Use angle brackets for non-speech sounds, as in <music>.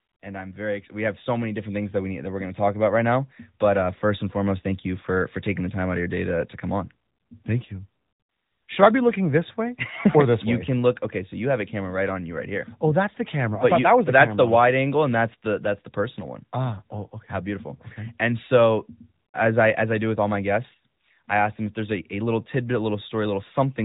And I'm very ex- we have so many different things that we need that we're going to talk about right now. But uh, first and foremost, thank you for for taking the time out of your day to to come on. Thank you. Should I be looking this way or this <laughs> way? you can look. Okay, so you have a camera right on you right here. Oh, that's the camera. But you, that was the that's camera. the wide angle, and that's the that's the personal one. Ah, oh, okay. How beautiful. Okay. And so, as I as I do with all my guests, I asked them if there's a, a little tidbit, a little story, a little something